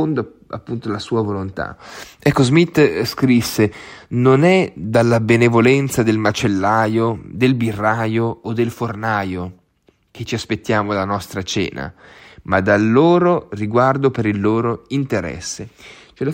secondo appunto la sua volontà. Ecco, Smith scrisse: Non è dalla benevolenza del macellaio, del birraio o del fornaio che ci aspettiamo la nostra cena, ma dal loro riguardo per il loro interesse. Cioè, alla